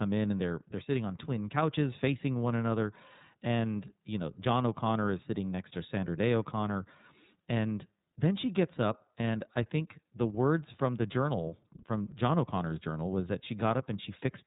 come in and they're they're sitting on twin couches facing one another, and you know John O'Connor is sitting next to Sandra Day O'Connor, and then she gets up, and I think the words from the journal, from John O'Connor's journal, was that she got up and she fixed